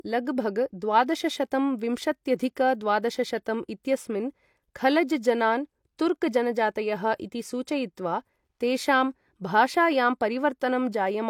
लगभग द्वादशशतं विंशत्यधिक द्वादशशतं इत्यस्मिन् खलज जनान्, तुर्क जनजातयः इति सूचयित्वा तेषां भाषायां परिवर्तनं जायमानम्